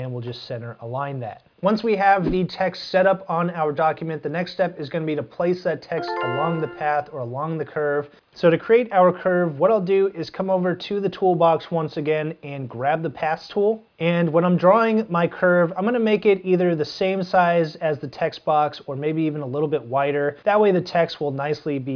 and we'll just center align that. Once we have the text set up on our document, the next step is gonna to be to place that text along the path or along the curve. So to create our curve, what I'll do is come over to the toolbox once again and grab the paths tool. And when I'm drawing my curve, I'm gonna make it either the same size as the text box or maybe even a little bit wider. That way the text will nicely be